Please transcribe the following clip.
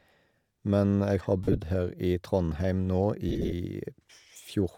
Men jeg har bodd her i Trondheim nå i